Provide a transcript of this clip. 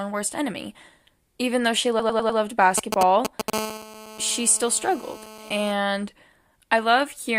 worst enemy. Even though she loved basketball, she still struggled. And I love